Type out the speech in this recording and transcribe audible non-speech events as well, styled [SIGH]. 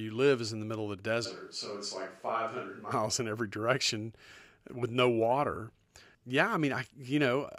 you live is in the middle of the desert. So it's like 500 [LAUGHS] miles in every direction with no water. Yeah, I mean, I, you know,